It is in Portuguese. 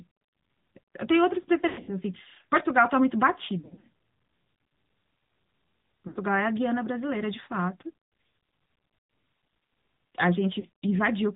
Eu tenho outras preferências, assim. Portugal tá muito batido, né? Portugal é a Guiana brasileira, de fato. A gente invadiu